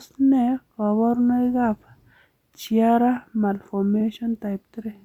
nee koborunoikab Chiari malformation type 3?